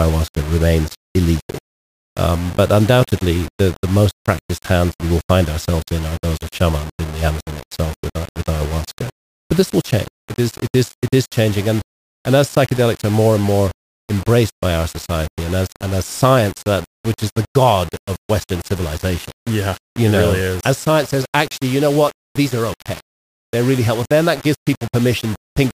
ayahuasca remains illegal. Um, but undoubtedly, the, the most practiced hands we will find ourselves in are those of shamans in the Amazon itself with uh, with ayahuasca. But this will change. It is it is it is changing, and and as psychedelics are more and more embraced by our society, and as and as science that which is the god of Western civilization. Yeah, you know, really as science says, actually, you know what? These are okay they're really helpful. Then that gives people permission to think